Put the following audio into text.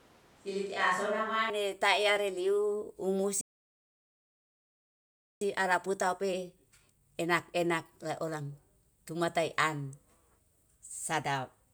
silisi asona maneh taia reliu umusi araputa pee enak-enak olang tumata taean sadap.